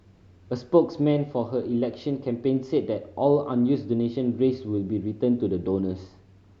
a spokesman for her election campaign said that all unused donation raised will be returned to the donors